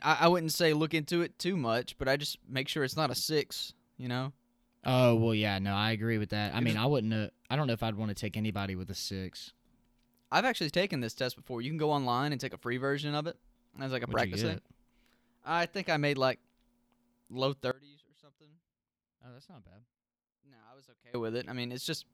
I, I wouldn't say look into it too much, but I just make sure it's not a six. You know? Oh well, yeah, no, I agree with that. I mean, I wouldn't. Uh, I don't know if I'd want to take anybody with a six. I've actually taken this test before. You can go online and take a free version of it as like a What'd practice I think I made like low 30s with it. I mean, it's just